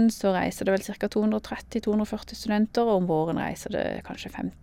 så reiser det vel cirka to hundre og tretti to hundre og førti studenter, og om våren reiser det kanskje femti.